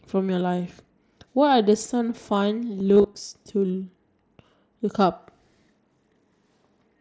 so ya okay how old are you I was primary five eleven years old